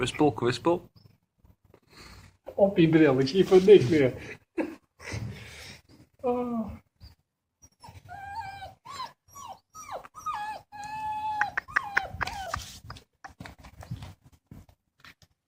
Kwispel, kwispel. Op die bril, ik zie voor niks meer. oh.